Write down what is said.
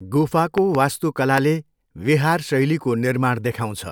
गुफाको वास्तुकलाले विहार शैलीको निर्माण देखाउँछ।